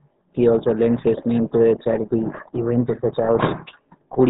He also lends his name to a charity event, the Charles Coody